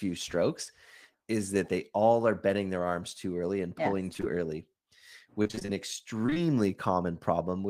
few strokes is that they all are bending their arms too early and pulling yes. too early, which is an extremely common problem